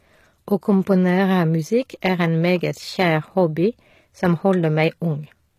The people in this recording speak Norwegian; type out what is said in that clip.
Å komponere musikk er en meget kjær hobby som holder meg ung.